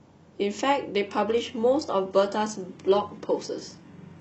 in fact they published most of Bertha's blog posts